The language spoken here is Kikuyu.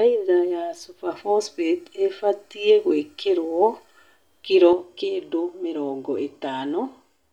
Bataraitha ya supabosbeti ithatũ ĩbztie gũĩkĩrwo kilo kĩndũ mĩrongo ĩtano